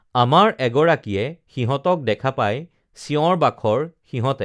আমাৰ এগৰাকীয়ে সিহঁতক দেখা পাই চিঁঞৰ বাখৰ সিহঁতে